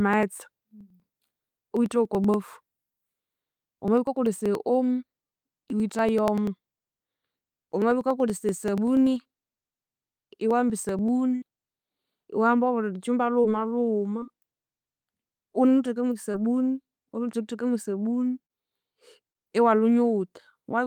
amaghetse iwithawu okwabafu wamabya iwukakolhesaya omo iwithayomo wamabya iwukakolesaya esabuni iwahamba esabuni iwahamba obuli lhukyimba lhughuma lhughuma iwunemutheka mwesabuni, wabiwunzatheka mwesabuni iwalhunyuwutha